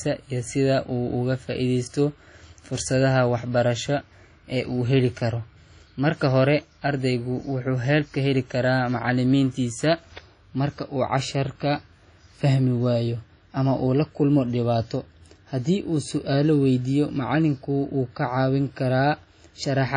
iyo sida uu uga faa’iideysto fursadaha waxbarasho ee uu heli karo. Marka hore, ardaygu wuxuu help ka heli karaa macallimiintiisa. Marka uu cashar ku fahmi waayo ama uu la kulmo dhibaato, haddii uu su’aalo weydiiyo, macallinku wuu ka caawin karaa sharaxaad